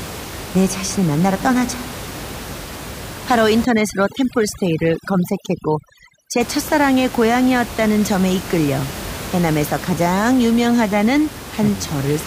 내 자신을 만나러 떠나자. 바로 인터넷으로 템플스테이를 검색했고, 제 첫사랑의 고향이었다는 점에 이끌려, 해남에서 가장 유명하다는 한 음. 절을